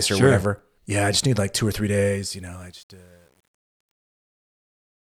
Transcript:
or sure. whatever. Yeah, I just need like two or three days. You know, I just, uh, you know, pack things up, whatever.